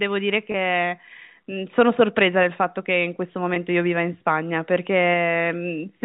devo dire che... mh, Sono sorpresa del fatto che in questo momento io viva in Spagna, perché mh, se